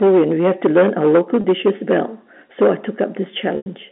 we have to learn our local dishes well so I took up this challenge